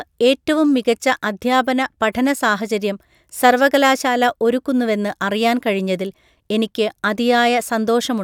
ഏറ്റവും മികച്ച അദ്ധ്യാപന പഠന സാഹചര്യം സര്‍വകലാശാല ഒരുക്കുന്നുവെന്ന് അറിയാന്‍ കഴിഞ്ഞതില്‍ എനിക്ക് അതിയായ സന്തോഷമുണ്ട്.